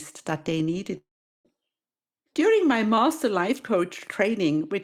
that they needed During my master life coach training, which